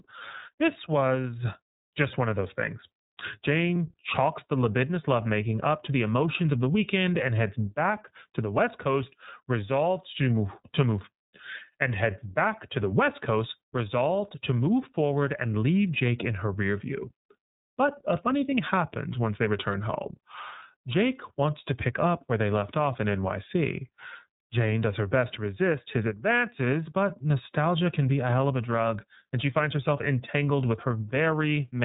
This was just one of those things. Jane chalks the libidinous lovemaking up to the emotions of the weekend and heads back to the West Coast, resolved to move, to move and heads back to the West Coast, resolved to move forward and leave Jake in her rear view. But a funny thing happens once they return home. Jake wants to pick up where they left off in NYC, Jane does her best to resist his advances, but nostalgia can be a hell of a drug, and she finds herself entangled with her very